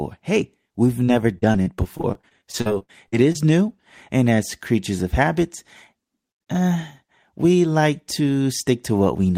Hey, we've never done it before. So it is new. And as creatures of habits, uh, we like to stick to what we